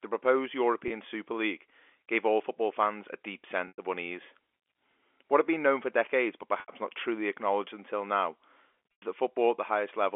The proposed European Super League gave all football fans a deep sense of unease. What had been known for decades, but perhaps not truly acknowledged until now, that football at the highest level